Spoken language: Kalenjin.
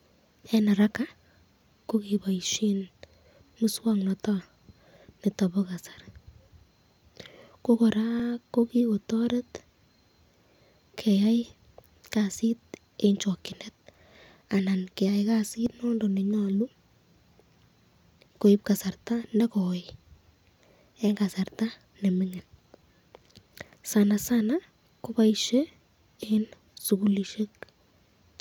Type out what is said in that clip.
eng araka ko keboisyen miswoknotoniton bo kasari, ko koraa kikotoret keyai kasit nenyalu koib kasarta nekoi eng kasarta nemingin, boishet eng sukulishek